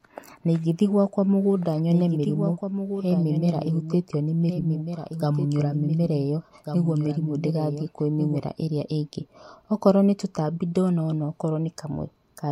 na ingĩthie gwakwa mũgũnda yone mũrimũ nyone harĩ mĩmera ĩhũtĩtio nĩ mĩrĩmũ ngamunyũra mĩmera ĩyo nĩgũo mĩrimũ ndĩgathie kũrĩ mĩmera ĩrĩa ĩngĩ akorwo nĩ tũtambi ndona onakorwo nĩ kamwe